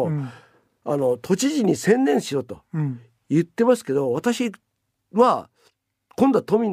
あの都知事に専念しろと言ってますけど、私は今度は都民